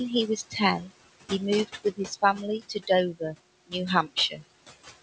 he was ten, he moved with his family to Dover, New Hampshire.